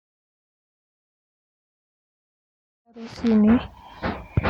ruta ngengere ĩria ya thaa ikũmi cia rũcinĩ